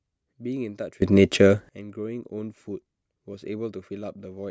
being in touch with nature and growing own food was able to fill up the void